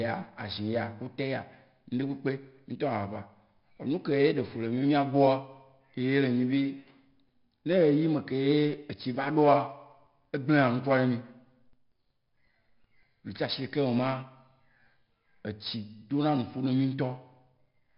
yea, azĩ yea, akute yea? Nuɖe kpekpe, mí tɔ na ƒaƒa. Nu keye ɖe efu le míawo mía gbɔa, ye le nyi be ne ɣeyiɣi yime keye etsi va ɖɔa, egble na nukua ne mí. Ɣleti ashi ɖekɛ me ma, etsi dona nuƒo ne mí ŋutɔ.